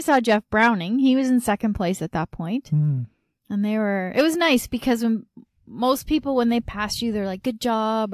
saw Jeff Browning. He was in second place at that point. Mm. And they were, it was nice because when most people, when they pass you, they're like, good job